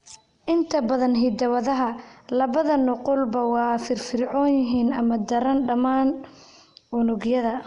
Inta badan hiddo-wadaha, labada nuqulba waa firfircoon yihiin, ama "daran," dhammaan unugyada.